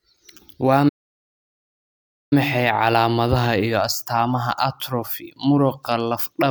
Waa maxay calaamadaha iyo astaamaha atrophy muruqa laf